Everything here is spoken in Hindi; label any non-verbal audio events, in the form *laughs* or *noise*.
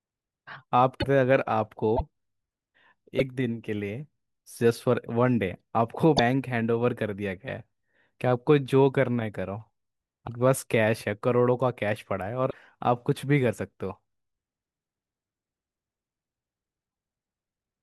आप करते अगर आपको एक दिन के लिए जस्ट फॉर वन डे आपको *laughs* बैंक हैंडओवर कर दिया गया है कि आपको जो करना है करो आपके पास कैश है करोड़ों का कैश पड़ा है और आप कुछ भी कर सकते हो